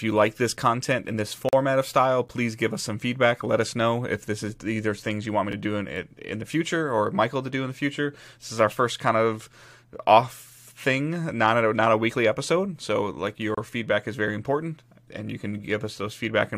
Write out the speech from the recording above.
you like this content in this format of style, please give us some feedback. Let us know if this is these are things you want me to do in in the future or Michael to do in the future. This is our first kind of off thing, not a, not a weekly episode. So like your feedback is very important and you can give us those feedback in